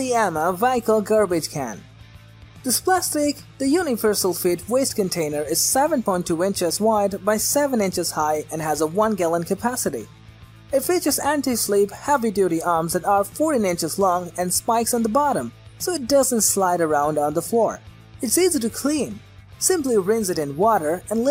Ama Vehicle Garbage Can. This plastic, the universal fit waste container is 7.2 inches wide by 7 inches high and has a 1 gallon capacity. It features anti-slip heavy-duty arms that are 14 inches long and spikes on the bottom, so it doesn't slide around on the floor. It's easy to clean. Simply rinse it in water and let